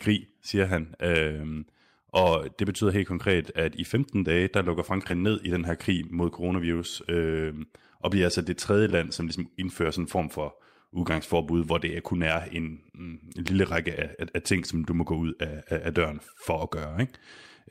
krig, siger han. Øhm, og det betyder helt konkret, at i 15 dage, der lukker Frankrig ned i den her krig mod coronavirus, øhm, og bliver altså det tredje land, som ligesom indfører sådan en form for udgangsforbud, hvor det kun er en, mm, en lille række af, af, af ting, som du må gå ud af, af, af døren for at gøre. Ikke?